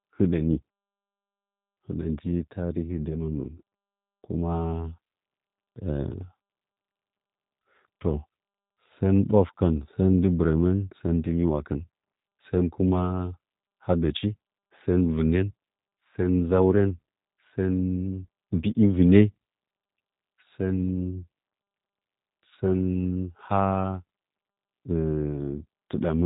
hiɗɚ nji teri hi ndɚ mɚm kuma to sɚn ɓwakɨfɚn sɚn ndɨ bɨrɚmɚun sɚn ndɨ nyi’wakɨh sɚn kuma ha bɚachi zɚmɚn sɚn zaurɚn bii vinɚ sɚn sɚn ha tidamɨn